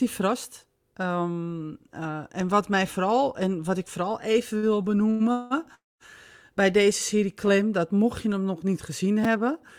verrast. Ehm, en wat mij vooral, en wat ik vooral even wil benoemen bij deze serie Clem, dat mocht je hem nog niet gezien hebben.